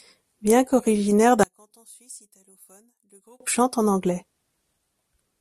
Bien qu'originaire d'un canton suisse italophone, le groupe chante en anglais.